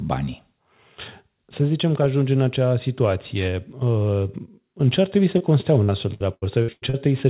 banii. Să zicem că ajungi în acea situație în ce ar trebui să constea un astfel de raport? Sau, eu știu, ce ar trebui să